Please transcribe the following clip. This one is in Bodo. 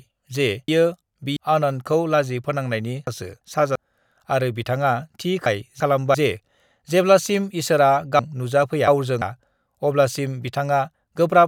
जे बियो """"आनंत"""" खौ लाजि फोनांनायनि साजासो आरो बिथाङा थि खालामबाय जे जेब्लासिम ईसोरा गावजों नुजा फैया अब्लासिम बिथङा गोब्राब